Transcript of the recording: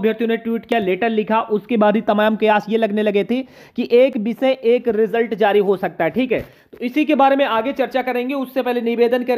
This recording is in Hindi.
अभ्यर्थियों ने ट्वीट किया लेटर लिखा उसके बाद ही तमाम कयास ये लगने लगे थे कि एक विषय एक रिजल्ट जारी हो सकता है ठीक है तो इसी के बारे में आगे चर्चा करेंगे उससे पहले निवेदन